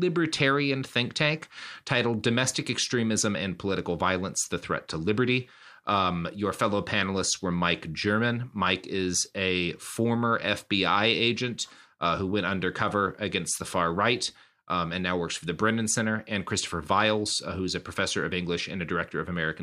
libertarian think tank titled Domestic Extremism and Political Violence The Threat to Liberty. Um, your fellow panelists were Mike German. Mike is a former FBI agent uh, who went undercover against the far right um, and now works for the Brennan Center, and Christopher Vials, uh, who's a professor of English and a director of American